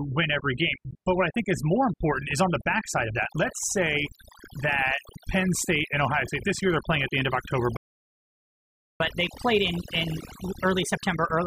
win every game. But what I think is more important is on the backside of that. Let's say that Penn State and Ohio State this year they're playing at the end of October, but they've played in in early September early,